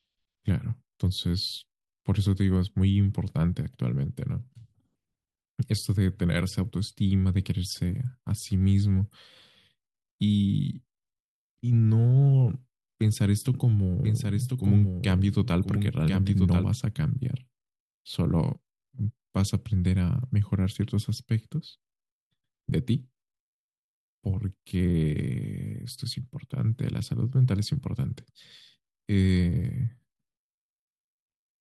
claro, entonces, por eso te digo, es muy importante actualmente, ¿no? Esto de tenerse autoestima, de quererse a sí mismo y, y no pensar esto como, como un cambio total, porque realmente no vas a cambiar. Solo vas a aprender a mejorar ciertos aspectos de ti, porque esto es importante, la salud mental es importante. Eh,